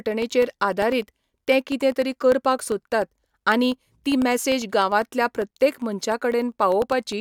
घटणेचेर आदारीत ते कितें तरी करपाक सोदतात आनी ती मॅसेज गांवांतल्या प्रत्येक मनशा कडेन पावोवपाची